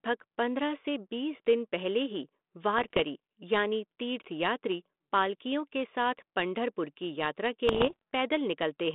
पंद्रह से बीस दिन पहले ही वारकरी यानी तीर्थयात्री पालकियों के साथ पंढरपुर की यात्रा के लिए पैदल निकलते